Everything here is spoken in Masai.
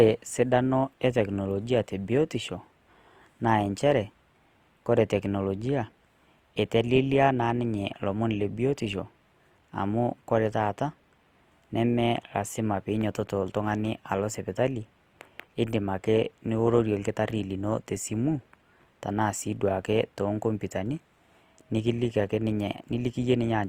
sidano e teknolojia te biotisho naa encheere kore teknolojia etelelia naa ninye lomoon le biotisho amu kore taana nemee lasima pii enyotot ltung'ani aloo sipitali idiim ake neirorie lkitaari te simu tana sii duake to nkompitani. Nikiliiki ake ninye niliiki enye ninye